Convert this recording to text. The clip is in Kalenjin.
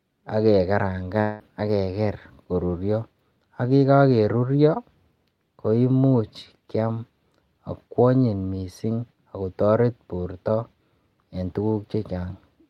ak chumbikakeker koruryo ak yekokakoruryo ko imuch kyam ago onyin mising agotoret borto en tuguk chechan